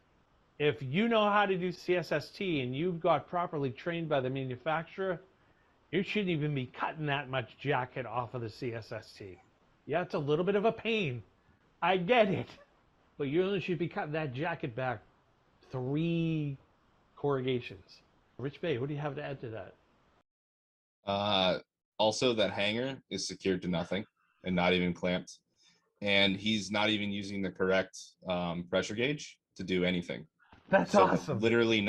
If you know how to do CSST and you've got properly trained by the manufacturer, you shouldn't even be cutting that much jacket off of the CSST. Yeah, it's a little bit of a pain. I get it. But you only should be cutting that jacket back three corrugations. Rich Bay, what do you have to add to that? Uh, also, that hanger is secured to nothing and not even clamped. And he's not even using the correct um, pressure gauge to do anything. That's so awesome. Literally